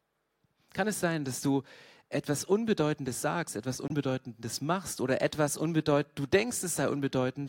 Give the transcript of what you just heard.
Kann es sein, dass du etwas Unbedeutendes sagst, etwas Unbedeutendes machst oder etwas Unbedeutendes, du denkst, es sei unbedeutend,